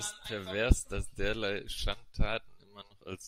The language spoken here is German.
ist pervers, dass derlei Schandtaten immer noch als